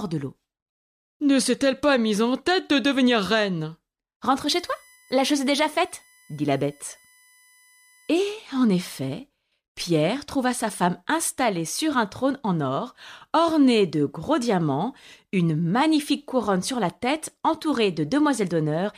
de l'eau. Ne s'est-elle pas mise en tête de devenir reine Rentre chez toi la chose est déjà faite, dit la bête. Et, en effet, Pierre trouva sa femme installée sur un trône en or, orné de gros diamants, une magnifique couronne sur la tête, entourée de demoiselles d'honneur,